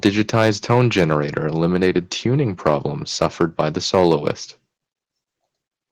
"digitized" tone generator eliminated tuning problems suffered by the Soloist.